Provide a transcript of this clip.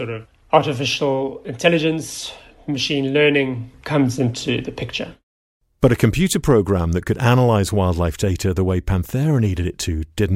sort of artificial intelligence, machine learning comes into the picture. But a computer program that could analyze wildlife data the way Panthera needed it to didn't